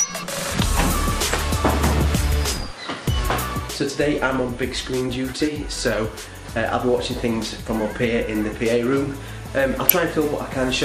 So today I'm on big screen duty, so uh, I'll be watching things from up here in the PA room. Um, I'll try and film what I can show